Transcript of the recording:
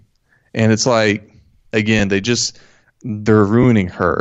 And it's like, again, they just they're ruining her.